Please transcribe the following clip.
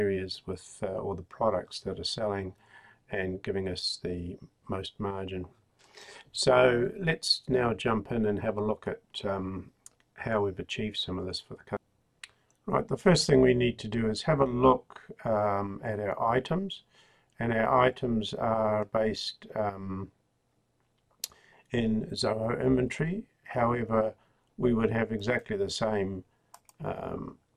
areas with uh, all the products that are selling and giving us the most margin. So let's now jump in and have a look at um, how we've achieved some of this for the company. Right, the first thing we need to do is have a look um, at our items and our items are based um, in Zoho inventory. However, we would have exactly the same um,